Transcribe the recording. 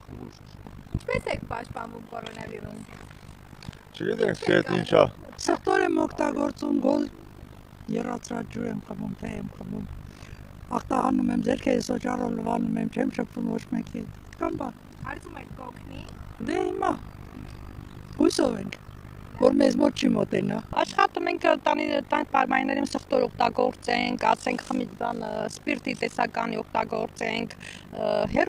խմում շշ։ Ինչպես եք պաշտպանվում կորոնավիրուսից։ Չգիտենք, ցերտ ինչա։ Սխտոր եմ օգտագործում գոլ երածրած ջուր եմ խմում, թե եմ խմում։ Ախտահանում եմ, зерքերս օճառով լվանում եմ, չեմ շփվում ոչ մեկի հետ։ Կամ բան։ Հարցում եք կօգնի։ Դե հիմա։ Հույսով ենք որ մեզ մոտ չի մոտենա։ Աշխատում ենք տանի տան պարմայիններին սխտոր օգտագործենք, ասենք խմիջ բան սպիրտի տեսականի օգտագործենք, հերո